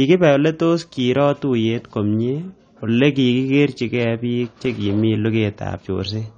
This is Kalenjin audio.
Kikibe ole kitos kiro tuiyet komye ako kikerchinikei bik chekimi lugetab chorset